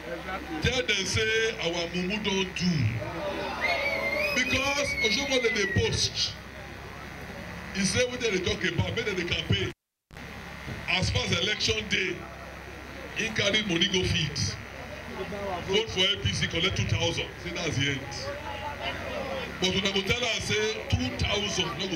Tell them say our mumu don do. Because Oshobo dem dey post. He say wetin dem dey talk about make dem dey campaign. As far as election day, he carry money go feed. Vote for APC collect two thousand. Say that's the end. But una go tell am say two thousand no go